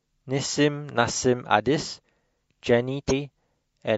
Nissim Nassim Adis Jannie Tay and